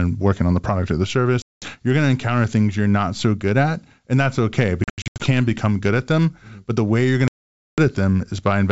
working on the product or the service, you're going to encounter things you're not so good at. And that's okay because you can become good at them. But the way you're going at them is by